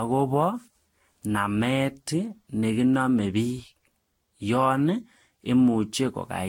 akobo namet ii nekinamei bik yan imuche kokayai